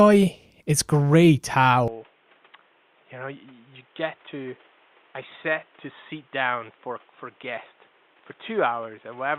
enjoy it's great how you know you, you get to I set to sit down for for guest for two hours and whatever